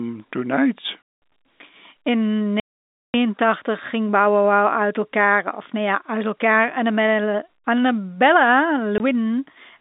In 1983 ging Bauer uit elkaar, of nou ja, uit elkaar. En Annabella Lewin